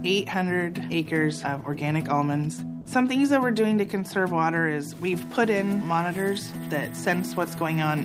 800 acres of organic almonds. Some things that we're doing to conserve water is we've put in monitors that sense what's going on